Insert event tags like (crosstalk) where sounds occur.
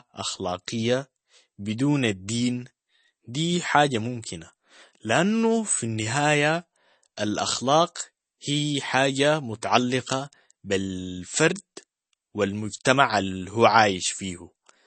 أخلاقية بدون الدين دي حاجة ممكنة، لأنو في النهاية الأخلاق هي حاجة متعلقة بال- (hesitation) فرد و المجتمع اللي هو عايش فيو،